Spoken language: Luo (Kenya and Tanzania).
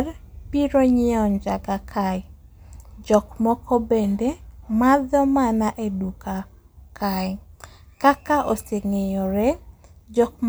biro nyiewo njaga kae, jok moko bende ,madho mana e duka kae, kaka oseng'eyore, jok